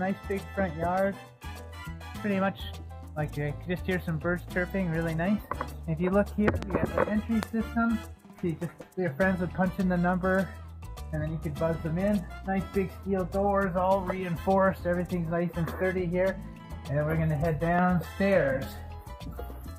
nice big front yard. Pretty much like you can just hear some birds chirping, really nice. If you look here, we have the entry system. See, just your friends would punch in the number, and then you could buzz them in. Nice big steel doors, all reinforced. Everything's nice and sturdy here. And we're gonna head downstairs.